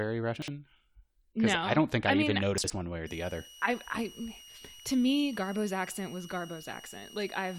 very Russian? No, I don't think I, I mean, even noticed one way or the other. I, I, to me, Garbo's accent was Garbo's accent. Like I've,